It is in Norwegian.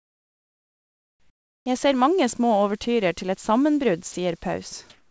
Jeg ser mange små ouverturer til et sammenbrudd, sier Paus.